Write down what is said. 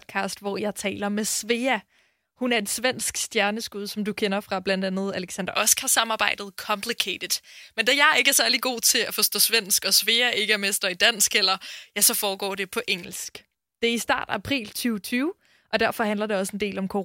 podcast, hvor jeg taler med Svea. Hun er et svensk stjerneskud, som du kender fra blandt andet Alexander Oscar-samarbejdet Complicated. Men da jeg ikke er særlig god til at forstå svensk, og Svea ikke er mester i dansk heller, ja, så foregår det på engelsk. Det er i start april 2020, og derfor handler det også en del om